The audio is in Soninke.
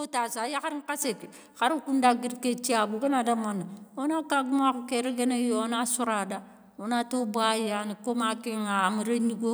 kotassou a yakhari nkhassé ké. kharo koun nda guiri ké tiyabou oganadamana, ona kagoumakhou ké réguénéya ona sora da onato bayiyani koma kénŋa ama rén gnigo